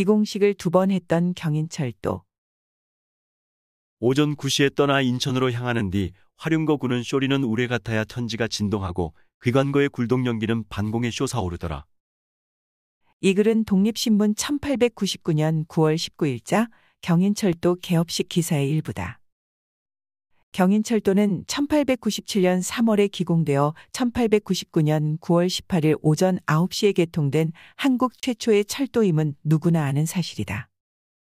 기공식을 두 번 했던 경인철도. 오전 9시에 떠나 인천으로 향하는 뒤 화륜거구는 쇼리는 우레 같아야 천지가 진동하고 귀관거의 굴동연기는 반공에 솟사오르더라이 글은 독립신문 1899년 9월 19일자 경인철도 개업식 기사의 일부다. 경인철도는 1897년 3월에 기공되어 1899년 9월 18일 오전 9시에 개통된 한국 최초의 철도임은 누구나 아는 사실이다.